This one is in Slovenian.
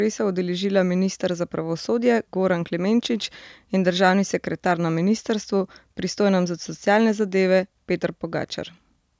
kongresa udeležila minister za pravosodje Goran Klemenčič in državni sekretar na ministrstvu, pristojnem za socialne zadeve, Peter Pogačar.